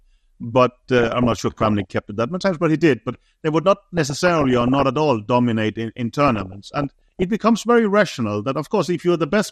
but uh, I'm not sure Kramnik kept it that many times, but he did. But they would not necessarily or not at all dominate in, in tournaments, and it becomes very rational that, of course, if you're the best